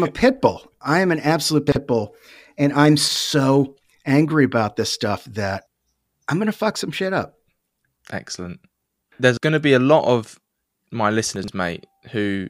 a pit bull. I am an absolute pit bull. And I'm so angry about this stuff that I'm going to fuck some shit up. Excellent. There's going to be a lot of my listeners, mate, who